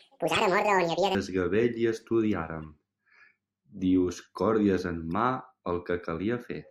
Posàrem ordre on hi havia desgavell i estudiàrem, Dioscòrides en mà, el que calia fer.